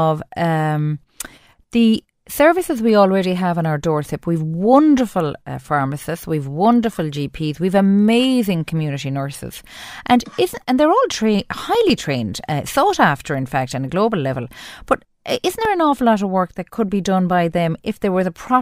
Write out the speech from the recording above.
um, the services we already have on our doorstep? We've wonderful uh, pharmacists, we've wonderful GPs, we've amazing community nurses, and isn't and they're all tra- highly trained, uh, sought after, in fact, on a global level. But uh, isn't there an awful lot of work that could be done by them if there was a